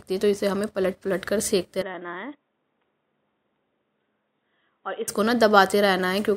सीखती तो इसे हमें पलट पलट कर सेकते रहना है और इसको ना दबाते रहना है क्योंकि